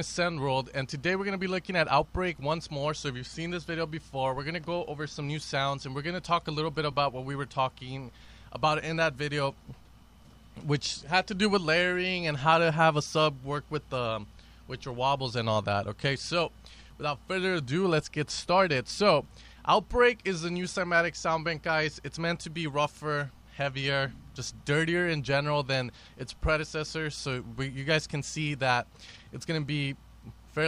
is Zen World and today we're going to be looking at Outbreak once more. So if you've seen this video before, we're going to go over some new sounds and we're going to talk a little bit about what we were talking about in that video which had to do with layering and how to have a sub work with the um, with your wobbles and all that. Okay, so without further ado, let's get started. So Outbreak is a new cymatic sound bank, guys. It's meant to be rougher, heavier, just dirtier in general than its predecessor. So we, you guys can see that it's going to be fairly